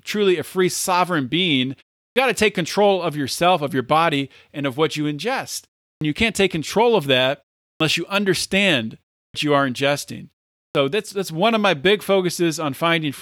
truly a free sovereign being, you got to take control of yourself, of your body, and of what you ingest. And you can't take control of that unless you understand what you are ingesting. So that's that's one of my big focuses on finding